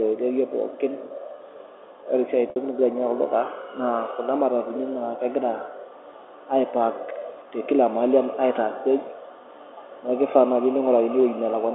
oiterio pookin oree sii aitoki oree duo teniyata olduka naa kunda maratuni naa kegira ai park tee pooki wei atitaa stage nekuu keifa nayii neng'urakini ewei nalakuaniki